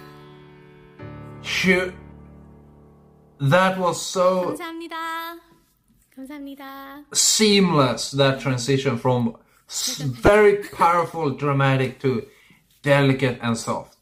Shoot. That was so seamless, that transition from very powerful, dramatic to delicate and soft.